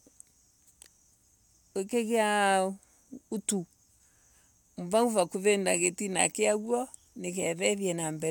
īkigia utu vau vakūvīī na gītina kīa guo nigetha ithie na mbere